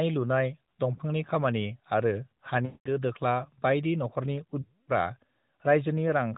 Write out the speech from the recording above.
"दानाय-लुनाय, दंफांनि खामानि आरो हानि दो-दोख्ला बायदि नखरनि उद्य'गफ्रा रायजोनि रां